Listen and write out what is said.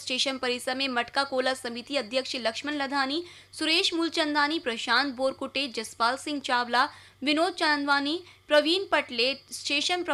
station परिसर में मटका कोला समिति अध्यक्ष लक्ष्मण लधानी सुरेश मूलचंदानी प्रशांत बोरकुटे जसपाल सिंह चावला विनोद चांदवानी प्रवीण पटले स्टेशन